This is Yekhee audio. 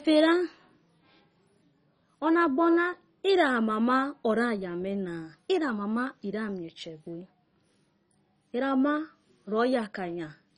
onefele. ogbona. ilamama. oyayamena. ilamama. llamie echa gwe. erama leyaleanya